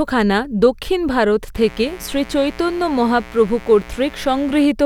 গ্রন্থখানা দক্ষিণ ভারত থেকে শ্রী চৈতন্য মহাপ্রভু কর্তৃক সংগৃহীত